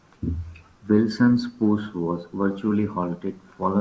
Wilson's push was virtually halted following